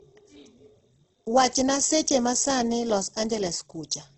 Wachna seche masani los angels kucha